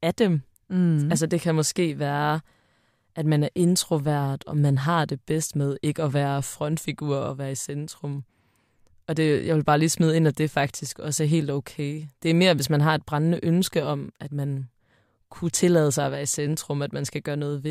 af dem. Mm. Altså det kan måske være, at man er introvert, og man har det bedst med ikke at være frontfigur og være i centrum. Og det, jeg vil bare lige smide ind, at det faktisk også er helt okay. Det er mere, hvis man har et brændende ønske om, at man kunne tillade sig at være i centrum, at man skal gøre noget ved